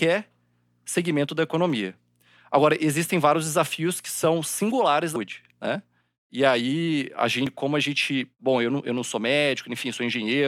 segmento da economia. Agora, existem vários desafios que são singulares da saúde, né? E aí, a gente, como a gente. Bom, eu não, eu não sou médico, enfim, sou engenheiro,